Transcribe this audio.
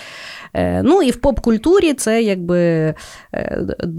Е, ну і в поп-культурі це якби е,